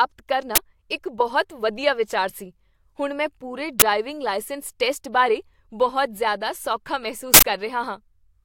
ਪ੍ਰਾਪਤ ਕਰਨਾ ਇੱਕ ਬਹੁਤ ਵਧੀਆ ਵਿਚਾਰ ਸੀ! ਹੁਣ ਮੈਂ ਪੂਰੇ ਡਰਾਈਵਿੰਗ ਲਾਇਸੈਂਸ ਟੈਸਟ ਬਾਰੇ ਬਹੁਤ ਜ਼ਿਆਦਾ ਸੌਖਾ ਮਹਿਸੂਸ ਕਰ ਰਿਹਾ ਹਾਂ।